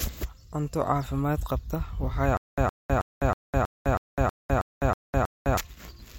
Cunto caafimaad qabta waxay